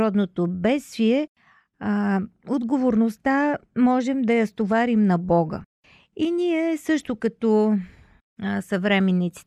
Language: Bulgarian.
природното бедствие отговорността можем да я стоварим на Бога. И ние също като а, съвременниците